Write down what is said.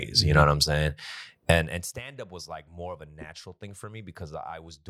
ways. You know mm-hmm. what I'm saying? and and stand up was like more of a natural thing for me because I was